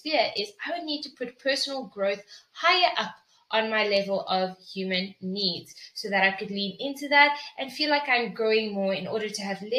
fear is I would need to put personal growth higher up on my level of human needs so that I could lean into that and feel like I'm growing more in order to have